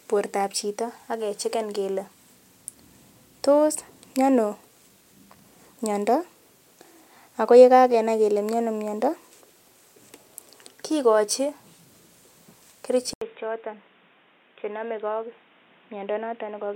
bortab chito akechegen kele tos miono miondo ako yekakenai kele miono miondo kikochi kerichek choton chenomegee ak miondo noton